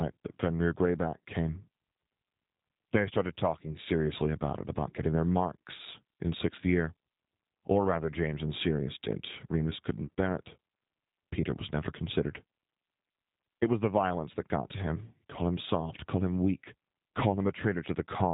night that Fenrir Greyback came? They started talking seriously about it, about getting their marks in sixth year. Or rather, James and Sirius did. Remus couldn't bear it. Peter was never considered. It was the violence that got to him. Call him soft, call him weak, call him a traitor to the